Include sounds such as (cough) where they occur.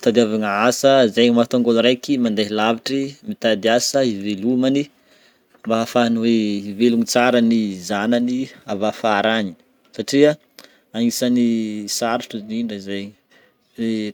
fitadiavagna asa, zegny mahatonga ôlo areky mandeha lavitry mitady asa, hivelomagny mba afahany hoe hivelogno tsara le zanany avy afara agny satria agnisany'ny (hesitation) sarotro indrindra zegny. Ny